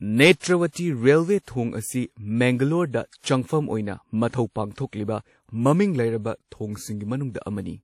ꯅꯦꯇ꯭ꯔꯋꯇꯤ ꯔꯦꯜꯋꯦ ꯊꯣꯡ ꯑꯁꯤ ꯃꯪꯒꯂꯣꯔꯗ ꯆꯪꯐꯝ ꯑꯣꯏꯅ ꯃꯊꯧ ꯄꯥꯡꯊꯣꯛꯂꯤꯕ ꯃꯃꯤꯡ ꯂꯩꯔꯕ ꯊꯣꯡꯁꯤꯡꯒꯤ ꯃꯅꯨꯡꯗ ꯑꯃꯅꯤ꯫